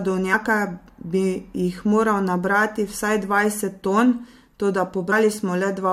sadovnjaka bi jih moral nabrati vsaj dvajset ton, toda pobrali smo le dva